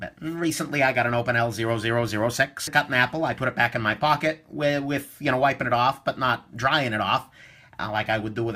bit. recently I got an Opinel 0006, cut an apple, I put it back in my pocket with, with you know, wiping it off, but not drying it off, uh, like I would do with